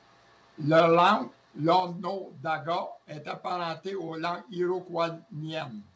Leur langue, l'onondaga est apparentée aux langues iroquoiennes.